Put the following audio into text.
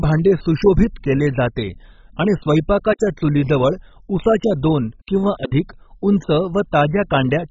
भांडे सुशोभित केले जाते आणि स्वैपाकाच्या चुलीजवळ ऊसाच्या दोन किंवा अधिक, उंच व ताज्या कांड्या